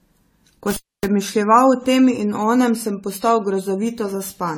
Ko premišljeval o tem in onem, sem postal grozovito zaspan.